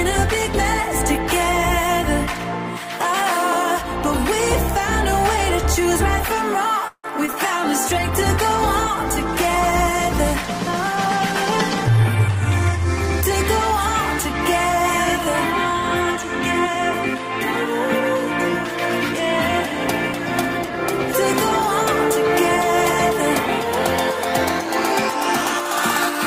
choose right from wrong. We found the strength to go on.